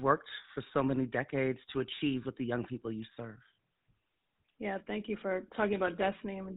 worked for so many decades to achieve with the young people you serve. Yeah, thank you for talking about Destiny. I mean,